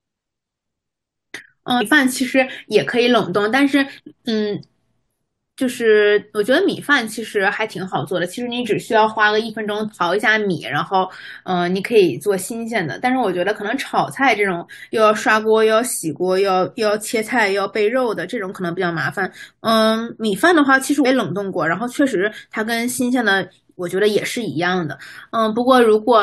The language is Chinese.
嗯、饭其实也可以冷冻，但是，嗯，就是我觉得米饭其实还挺好做的，其实你只需要花个一分钟淘一下米，然后，嗯、你可以做新鲜的。但是我觉得可能炒菜这种又要刷锅，又要洗锅，又要又要切菜，又要备肉的这种可能比较麻烦。嗯，米饭的话，其实也冷冻过，然后确实它跟新鲜的，我觉得也是一样的。嗯，不过如果